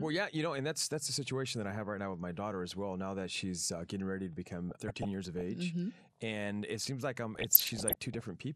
Well, yeah, you know, and that's that's the situation that I have right now with my daughter as well. Now that she's uh, getting ready to become 13 years of age, mm-hmm. and it seems like I'm, um, it's she's like two different